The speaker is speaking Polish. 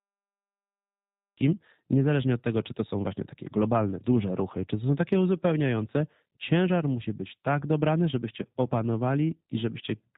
mhm. nauczyć. Przede wszystkim, niezależnie od tego, czy to są właśnie takie globalne, duże ruchy, czy to są takie uzupełniające, ciężar musi być tak dobrany, żebyście opanowali i żebyście